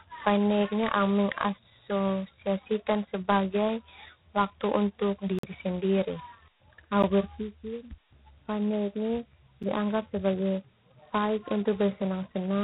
fai nek au mengasosiasikan sebagai waktu untuk diri sendiri. Au berpikir fai nek dianggap sebagai faik untuk bersenang-senang